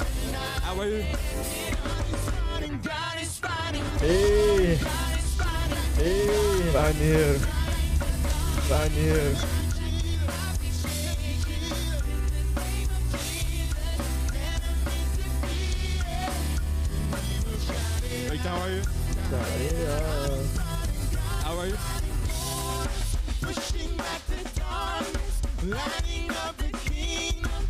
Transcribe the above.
How are you? Hey! Maneiro. how are you? yeah.